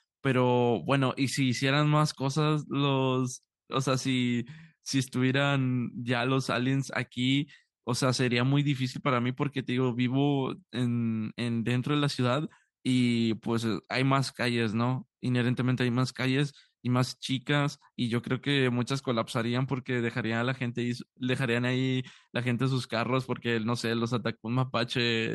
Pero bueno, y si hicieran más cosas, los, o sea, si, si estuvieran ya los aliens aquí, o sea, sería muy difícil para mí porque te digo, vivo en, en dentro de la ciudad y pues eh, hay más calles, ¿no? Inherentemente hay más calles y más chicas y yo creo que muchas colapsarían porque dejarían a la gente, ahí- dejarían ahí la gente a sus carros porque, no sé, los atacó un mapache